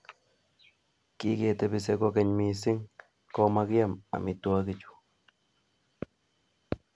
Kiketepise kogeny mising ko makiam amitwogichu